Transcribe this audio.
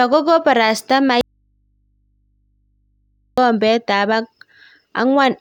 kokoparastan kikobet ap kwang